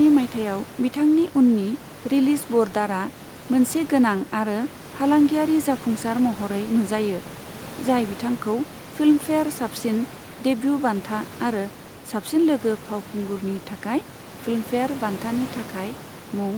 मायथाइयाव बिथांनि उननि रिलिज ब'र्डारा मोनसे गोनां आरो फालांगियारि जाफुंसार महरै नुजायो, जाय बिथांखौ फिल्मफेयार साबसिन देब्यु बान्था आरो साबसिन लोगो फावखुंगुरनि थाखाय फिल्मफेयार बान्थानि थाखाय मुं